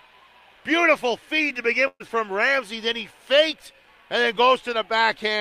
Beautiful feed to begin with from Ramsey. Then he faked and then goes to the backhand.